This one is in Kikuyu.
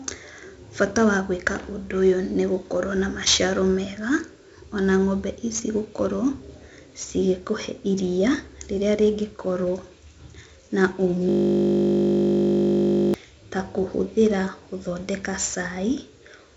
Bata wa gwĩka ũndũ ũyũ nĩgũkorwo na maciaro mega, ona ng'ombe ici gũkorwo, cigĩkũhe iria, rĩrĩa rĩngĩkorwo na umithia ta kũhũthĩra gũthondeka cai,